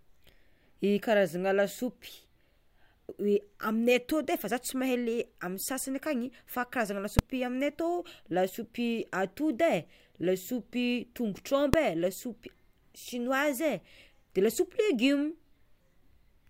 I karazagna lasopy e aminay atô edy e fa za tsy mahay le amy sasany akagny fa karazana lasopy aminay atô: lasopy atody e, lasopy tôngotr'omby e, lasopy chinoise e, de lasopy legioma.